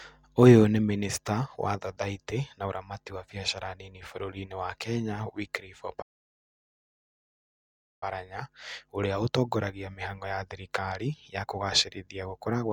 Ũyũ nĩ minister wa thothaitĩ na ũramati wa biacara nini bũrũri-inĩ wa Kenya Wycliff Oparanya, ũrĩa ũtongoragia mĩhang'o ya thirikari ya kũgacĩrithia gũkũra gwa